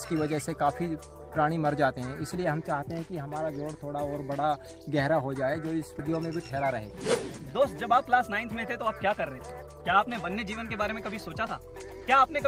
की वजह से काफ़ी प्राणी मर जाते हैं इसलिए हम चाहते हैं कि हमारा जोड़ थोड़ा और बड़ा गहरा हो जाए जो इसमें सर्दियों में भी ठहरा रहे दोस्त जब आप क्लास नाइन्थ में थे तो आप क्या कर रहे थे क्या आपने वन्य जीवन के बारे में कभी सोचा था क्या आपने